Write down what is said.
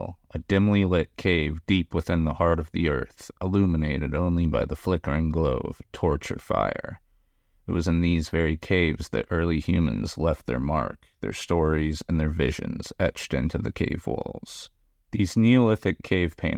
a dimly lit cave deep within the heart of the earth, illuminated only by the flickering glow of a torch or fire. It was in these very caves that early humans left their mark, their stories, and their visions etched into the cave walls. These Neolithic cave